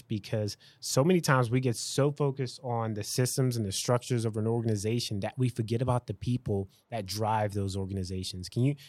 because so many times we get so focused on the systems and the structures of an organization that we forget about the people that drive those organizations. Can you